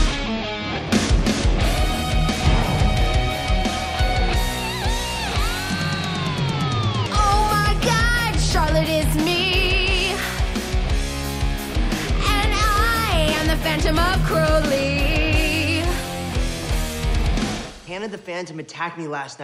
Oh my God, Charlotte is me. And I am the Phantom of Crowley. Hannah the Phantom attacked me last